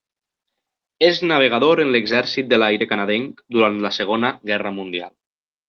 És navegador en l'Exèrcit de l'aire canadenc durant la Segona Guerra mundial.